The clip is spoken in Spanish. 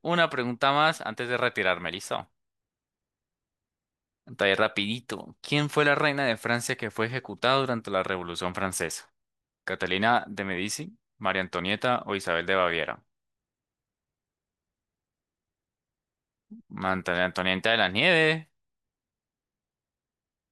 una pregunta más antes de retirarme, ¿listo? Entonces, rapidito. ¿Quién fue la reina de Francia que fue ejecutada durante la Revolución Francesa? Catalina de Medici, María Antonieta o Isabel de Baviera. María Antonieta de las Nieves,